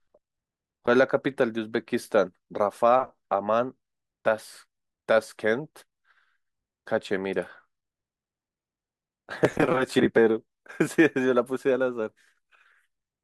¿Cuál es la capital de Uzbekistán? Rafa, Amán, Tas Taskent, Cachemira. Rechiripero. Sí, sí, yo la puse al azar.